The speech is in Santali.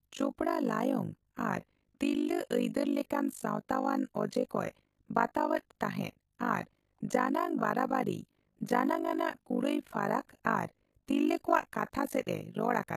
ᱪᱳᱯᱲᱟ ᱞᱟᱭᱚᱝ ᱟᱨ ᱛᱤᱨᱞᱟᱹ ᱟᱹᱭᱫᱟᱹᱨ ᱞᱮᱠᱟᱱ ᱥᱟᱣᱛᱟᱣᱟᱱ ᱚᱡᱮᱠᱚᱭ ᱵᱟᱛᱟᱣᱟᱫ ᱛᱟᱦᱮᱱ ᱟᱨ ᱡᱟᱱᱟᱝ ᱵᱟᱨᱟᱵᱟᱨᱤᱭ, ᱡᱟᱱᱟᱝᱼᱟᱱᱟᱜ ᱠᱩᱲᱟᱹᱭ ᱯᱷᱟᱨᱟᱠ ᱟᱨ ᱛᱤᱨᱞᱟᱹ ᱠᱚᱣᱟᱜ ᱠᱟᱛᱷᱟ ᱥᱮᱪᱼᱮ ᱨᱚᱲᱼᱟᱠᱟᱫᱟ